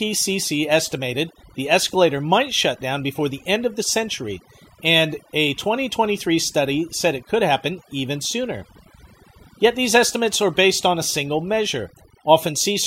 IPCC estimated the escalator might shut down before the end of the century, and a 2023 study said it could happen even sooner. Yet these estimates are based on a single measure, often sea